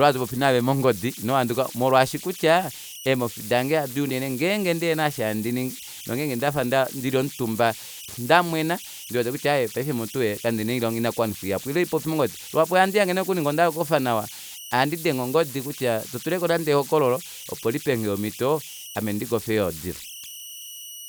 hatu popi naave mongodi inohanduka molwaashi kutya eemofi dange hado unene ngenge ndihena osho handiningi nongenge ndafa ndili omutumba ndamwena ndiwete kutya aaye paife mutu kandina oinakuwanifwa ihapu ile haipopi mongodi luhapu ohandi hange nee nokuli ngee ondahala okukofa nawa ohandi denge ongodi tutuleko nande ehokololo opo lipenge omito ame ndikofe yoo diva